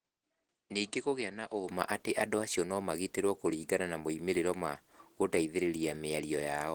Ningĩ kũgĩa na ũũma atĩ andũ acio nĩ magitĩrũo kũringana na moimĩrĩro ma gũteithĩrĩria mĩario yao.